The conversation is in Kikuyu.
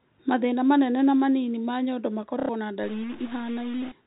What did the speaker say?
Mathĩĩna manene na manini ma nyondo makoragũo na ndariri ihianaine.